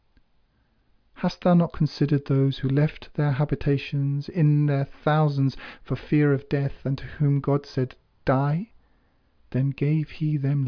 Hast thou not considered those who left their habitations in their thousands for fear of death, and to whom God said, Die? Then gave he them